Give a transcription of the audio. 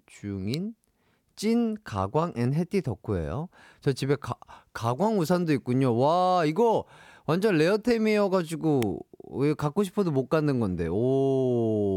중인 찐 가광 앤 해띠 덕후예요. 저 집에 가, 가광 우산도 있군요. 와 이거 완전 레어템이어가지고 왜 갖고 싶어도 못 갖는 건데. 오